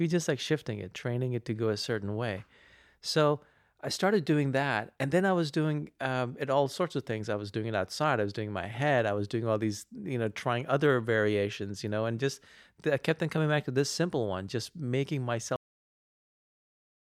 You're just like shifting it, training it to go a certain way. So, I started doing that, and then I was doing um, it all sorts of things. I was doing it outside. I was doing my head. I was doing all these, you know, trying other variations, you know, and just I kept on coming back to this simple one, just making myself